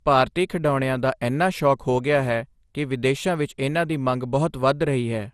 ਭਾਰਤੀ ਖਿਡੌਣਿਆਂ ਦਾ ਏਨਾ ਸ਼ੌਕ ਹੋ ਗਿਆ ਹੈ ਕਿ ਵਿਦੇਸ਼ਾਂ ਵਿੱਚ ਇਨ੍ਹਾਂ ਦੀ ਮੰਗ ਬਹੁਤ ਵਧ ਰਹੀ ਹੈ।